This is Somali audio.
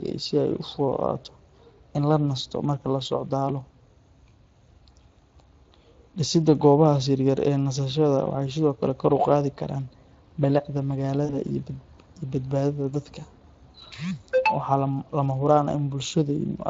dhigay si ay u fududaato in la nasto marka la socdaalo. Dhisidda goobahaas yar yar ee nasashada waxay sidoo kale kor u qaadi karaan bilicda magaalada iyo badbaadada dadka. Waxaa lama huraan ah in bulshadeenu